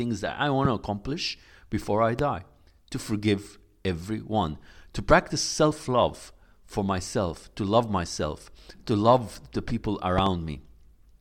things that I want to accomplish before I die, to forgive everyone, to practice self-love for myself, to love myself, to love the people around me